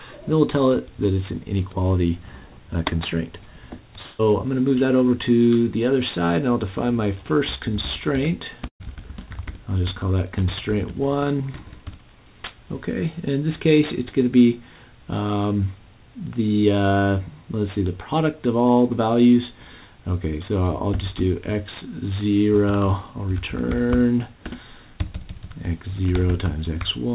And then we'll tell it that it's an inequality uh, constraint. So I'm going to move that over to the other side and I'll define my first constraint. I'll just call that constraint 1. Okay, in this case, it's going to be um, the, uh, let's see, the product of all the values. Okay, so I'll just do x0, I'll return x0 times x1